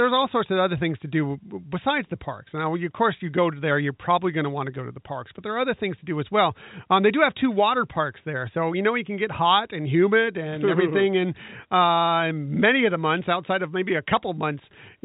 there's all sorts of other things to do besides the parks. Now, of course, you go to there, you're probably going to want to go to the parks, but there are other things to do as well. Um, they do have two water parks there, so you know you can get hot and humid and everything in uh, many of the months outside of maybe a couple months